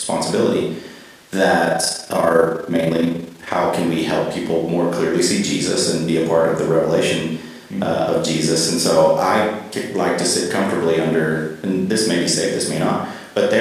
responsibility that are mainly how can we help people more clearly see Jesus and be a part of the revelation mm. of Jesus? And so I like to sit comfortably under, and this may be safe, this may not, but